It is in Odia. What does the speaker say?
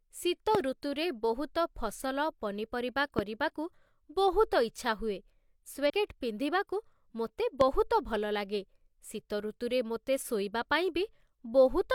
।ଶୀତ ଋତୁରେ ବହୁତ ଫସଲ ପନିପରିବା କରିବାକୁ ବହୁତ ଇଚ୍ଛା ହୁଏ । ସ୍ଵେଟର୍, ଜ୍ୟାକେଟ୍ ପିନ୍ଧିବାକୁ ମୋତେ ବହୁତ ଭଲ ଲାଗେ ।ଶୀତ ଋତୁରେ ମୋତେ ଶୋଇବା ପାଇଁ ବି ବହୁତ